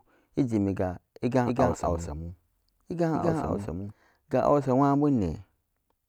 ijemiga igam hausamun ga hausa bonyaben ne